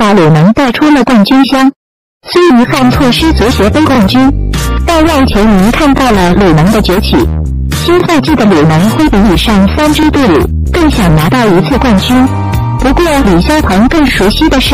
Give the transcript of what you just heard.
把鲁能带出了冠军乡。虽遗憾错失足协杯冠军。在让球迷看到了鲁能的崛起，新赛季的鲁能会比以上三支队伍更想拿到一次冠军。不过李霄鹏更熟悉的是